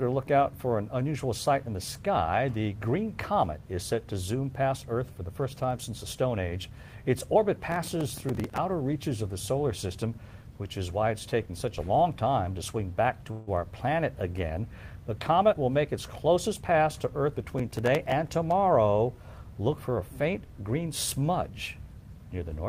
to look out for an unusual sight in the sky. The Green Comet is set to zoom past Earth for the first time since the Stone Age. Its orbit passes through the outer reaches of the solar system, which is why it's taken such a long time to swing back to our planet again. The comet will make its closest pass to Earth between today and tomorrow. Look for a faint green smudge near the North